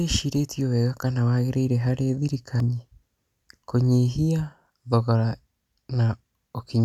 wĩcirĩtio wega kana wagĩrĩire harĩ thirikari kũnyihia thogora ingo na